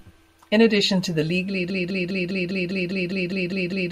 In addition to the legally speed